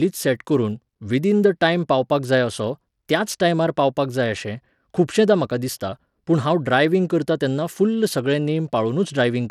set करून, within the time पावपाक जाय असो, त्याच टायमार पावपाक जाय अशें, खुबशेंदां म्हाका दिसता, पूण हांव ड्रायविंग करतां तेन्ना फुल्ल सगळे नेम पाळूनूच ड्रायविंग